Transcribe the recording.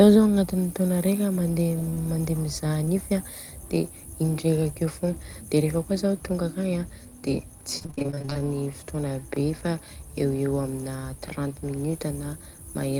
Zaho zô agnatiny taona reka mandeha mizaha nify an de indreka akeo fogna, de rehefa kôa zao. Tonga akagny an de tsy de mandany fotoana be fa eo ho eo aminy trente minute na mahery